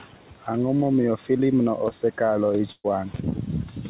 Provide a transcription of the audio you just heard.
Ang’o momiyo filimno osekelo ich wang'?